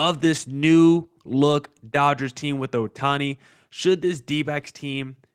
of this new look Dodgers team with Ohtani. Should this D backs team